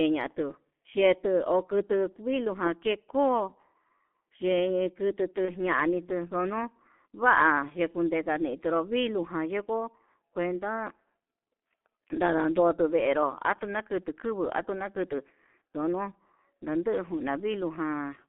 chiñatu xhetu okotu kuii viluu ján ke kuu yeña kutu ña'a nanitu ngunu, va'a yekunduñedato viluu jan yeko kuenta tañanotonró venró atunakutu kunguo atunakutu unu ndanduna naviluu ján